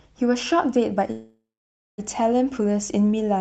he was shot dead by Italian Police in Milan